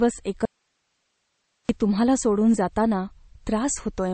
दिवस एकत्र तुम्हाला सोडून जाताना त्रास होतोय